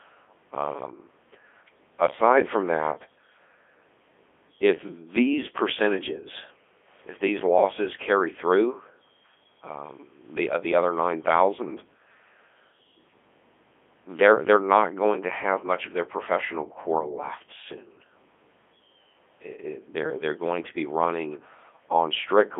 Um, aside from that, if these percentages, if these losses carry through, um, the uh, the other nine thousand, they're they're not going to have much of their professional core left soon. It, it, they're they're going to be running on strictly